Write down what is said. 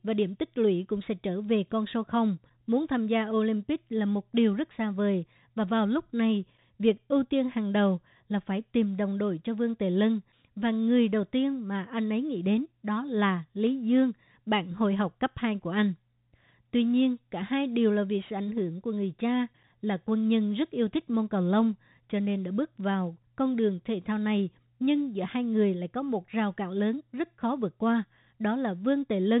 và điểm tích lũy cũng sẽ trở về con số 0. Muốn tham gia Olympic là một điều rất xa vời và vào lúc này, việc ưu tiên hàng đầu là phải tìm đồng đội cho Vương Tề Lân và người đầu tiên mà anh ấy nghĩ đến đó là Lý Dương, bạn hồi học cấp 2 của anh. Tuy nhiên, cả hai đều là vì sự ảnh hưởng của người cha là quân nhân rất yêu thích môn cầu lông, cho nên đã bước vào con đường thể thao này. Nhưng giữa hai người lại có một rào cản lớn rất khó vượt qua, đó là Vương Tề Lân